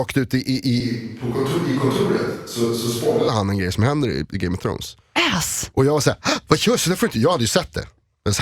rakt ut i, i, på kontor, i kontoret så, så spoilade han en grej som händer i, i Game of Thrones. Ass. Och jag var såhär, vad gör du? där får inte, jag hade ju sett det. Men så